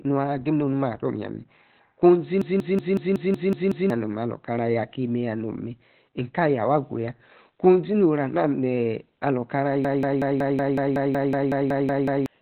nuu. aha. agim. nua-aromo-yamer. ku-zi alor-okara. aya. aki. meya nommer. nka. aya-awa agu-ya ku-zi no-ora alee-okara. ayor